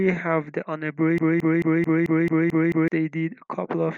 have the unabridged they did a couple of